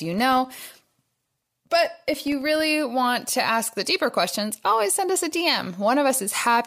you know. But if you really want to ask the deeper questions, always send us a DM. One of us is happy